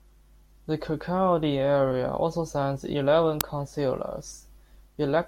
The Kirkcaldy area also sends eleven councillors,